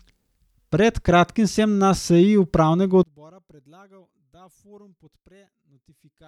Pred kratkim sem na seji upravnega odbora predlagal, da Forum podpre notifikacijo